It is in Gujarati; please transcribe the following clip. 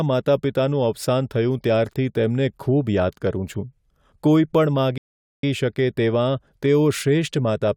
માતા પિતાનું અવસાન થયું ત્યારથી તેમને ખૂબ યાદ કરું છું. કોઈ પણ માંગી શકે તેવાં, તેઓ શ્રેષ્ઠ માતા